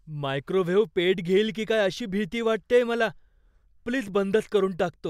Microwave पेट घेईल की काय अशी भीती वाटतेय मला. प्लीज बंदच करून टाक